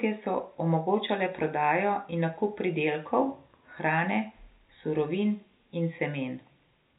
so omogočale prodajo in nakup pridelkov, hrane, surovin in semen.